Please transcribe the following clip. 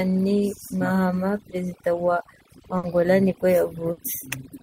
Dramani Mahama, perezida wa wa Angola nibwo yavutse.